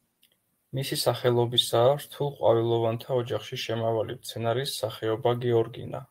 მისი სახელობისაა რთულყვავილოვანთა ოჯახში შემავალი მცენარის სახეობა გეორგინა.